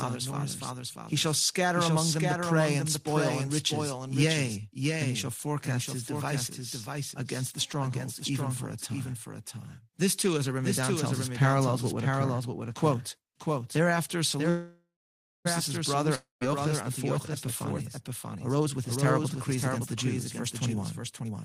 done, nor his fathers' fathers he shall scatter among them the prey and spoil and riches, yea, and he shall forecast his devices against the strongholds, even for a time. This too, as Arimidan tells us, parallels what would occur. Quote, Thereafter, Seleucus' brother Antiochus the fourth Epiphanes arose with his terrible decrees against the Jews, verse 21.